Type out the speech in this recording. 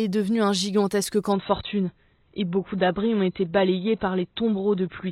est devenue un gigantesque camp de fortune, et beaucoup d'abris ont été balayés par les tombereaux de pluie